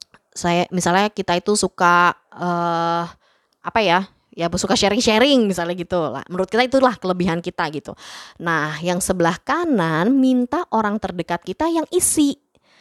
saya misalnya kita itu suka uh, apa ya? ya suka sharing-sharing misalnya gitu lah. Menurut kita itulah kelebihan kita gitu. Nah, yang sebelah kanan minta orang terdekat kita yang isi